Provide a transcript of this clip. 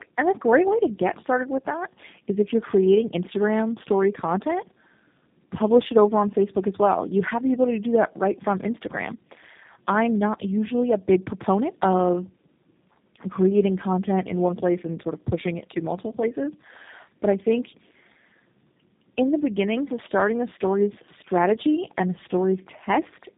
And a great way to get started with that is if you're creating Instagram story content, publish it over on Facebook as well. You have the ability to do that right from Instagram. I'm not usually a big proponent of creating content in one place and sort of pushing it to multiple places. But I think in the beginnings of starting a story's strategy and a story's test,